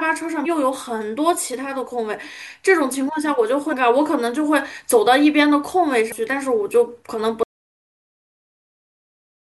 巴车上又有很多其他的空位，这种情况下我就会尬，我可能就会走到一边的空位上去，但是我就可能不